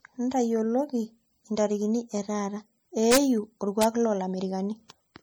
ntayioloki intarikini ee taata eiyu olkuuak loo ilamerikani